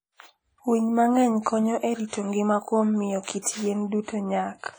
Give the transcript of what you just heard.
Winy mang'eny konyo e rito ngima kuom miyo kit yien duto nyak.